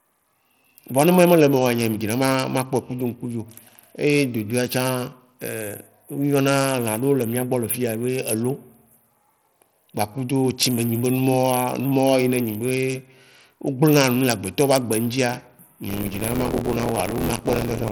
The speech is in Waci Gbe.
Vɔ ne ewã ya me leme, nya me dzina bé ma, ma kpɔè kudo ŋkuo. Yé de dea tsã, o yɔna lã ɖé le miagbɔ lé fiyéa be elo. Gbakudo tsimɛ nyi bé nywãwoa, numawo ne enyi be, wó gblena nu le agbetɔ be agbé ŋtsia, nye me dzina ma gogowo alo, ma kpɔna ŋtɔtsa